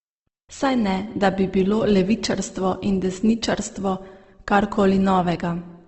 Saj ne, da bi bilo levičarstvo in desničarstvo karkoli novega.